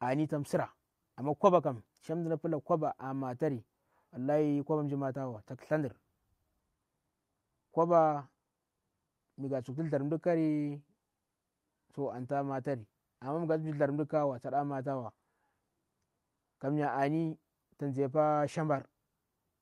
Anitamsira mi koba kam shang mda na pillanga koba aah matari wallahi koba mshjii matarwa takghu tsthandri. Ko baa migha tsokti thzdjar mda khikari anti ahmatari migha ɗa thzdjar mda kwa to taɗa matawa. kummya ani ta ndze paa shambar